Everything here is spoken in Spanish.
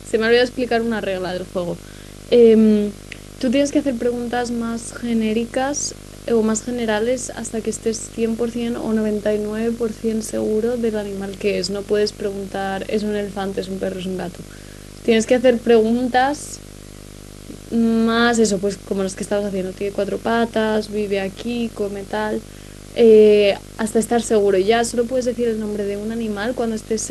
se me ha olvidado explicar una regla del juego. Em, tú tienes que hacer preguntas más genéricas eh, o más generales hasta que estés 100% o 99% seguro del animal que es. No puedes preguntar, ¿es un elefante, es un perro, es un gato? Tienes que hacer preguntas. Más eso, pues como los que estabas haciendo, tiene cuatro patas, vive aquí, come tal, eh, hasta estar seguro. Ya solo puedes decir el nombre de un animal cuando estés